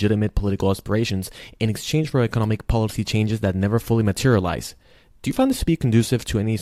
legitimate political aspirations in exchange for economic policy changes that never fully materialize. Do you find this to be conducive to any